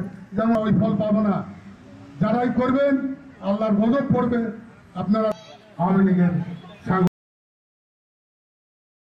যেমন ওই ফল পাবো না যারাই করবেন আল্লাহর গজব পড়বে আপনারা আওয়ামী লীগের সাংগঠনিক